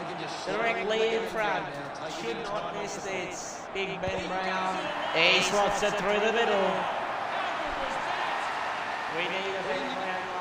directly in front. Should not miss this. Big Ben he Brown. He slots it through the middle. We need a Ben Brown-like